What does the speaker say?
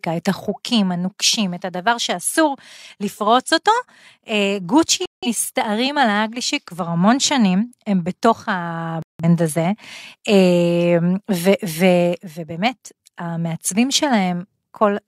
את החוקים הנוקשים, את הדבר שאסור לפרוץ אותו, אה, גוצ'י מסתערים על האגלישי כבר המון שנים, הם בתוך הבלנד הזה, אה, ו- ו- ובאמת, המעצבים שלהם כל,